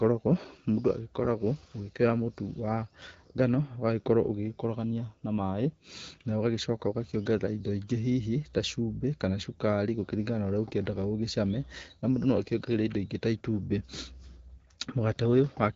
mĩkorogo, mũndũ agĩkoragwo ũgĩkĩoya mũtu wa ngano ũgagĩkorwo ũgĩkorogania na maaĩ. Na ũgagĩcoka ũgakĩongerera indo ingĩ hihi ta cumbĩ kana cukari gũkĩringana na ũrĩa ũkĩendaga ũgĩcame, na mũndũ nĩ akĩongagĩrĩra indo ingĩ ta itumbĩ. Mũgate ũyũ